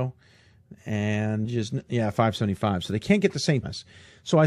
And is, yeah, 575. So they can't get to St. Thomas. So I